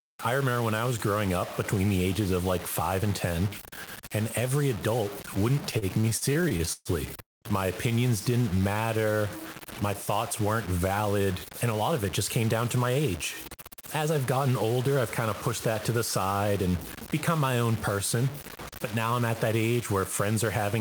I remember when I was growing up between the ages of like five and 10, and every adult wouldn't take me seriously. My opinions didn't matter, my thoughts weren't valid, and a lot of it just came down to my age. As I've gotten older, I've kind of pushed that to the side and become my own person. But now I'm at that age where friends are having